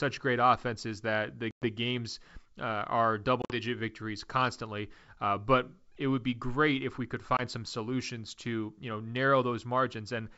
such great offenses that the games uh, are double digit victories constantly. Uh, but it would be great if we could find some solutions to you know narrow those margins and